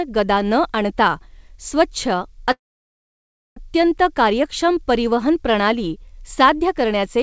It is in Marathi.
गदा न आणता स्वच्छ अत्यंत कार्यक्षम परिवहन प्रणाली साध्य करण्याचे